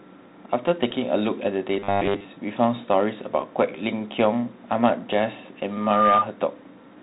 after taking a look at the database we found stories about Quek Ling Kiong Ahmad Jais and Maria Hertogh